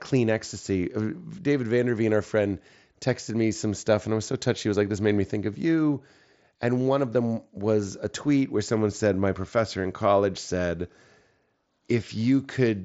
clean ecstasy. Uh, David Vanderveen, our friend, texted me some stuff, and I was so touched. He was like, "This made me think of you." And one of them was a tweet where someone said, "My professor in college said, if you could